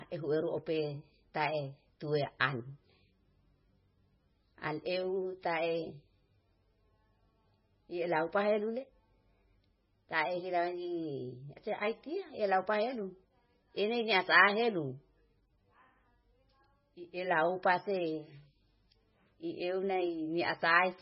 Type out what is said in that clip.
ehu eru ope ta'e tue an. An ehu ta'e i'elau pahe lule ta'e se ai tia elau paelu ini ni asa helu i'ela laupa se i'eu nai ni asae